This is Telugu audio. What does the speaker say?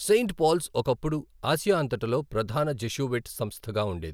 సెయింట్ పాల్స్ ఒకప్పుడు ఆసియా అంతటలో ప్రధాన జెషూవిట్ సంస్థగా ఉండేది.